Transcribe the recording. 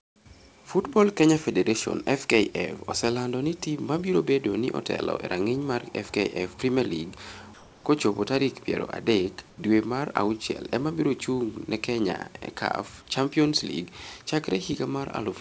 Football Kenya Federation (FKF) oselando ni tim ma biro bedo ni otelo e rang'iny mar FKF Premier League kochopo tarik piero adek dwe mar auchiel ema biro chung' ne Kenya e CAF Champions League chakre higa mar aluf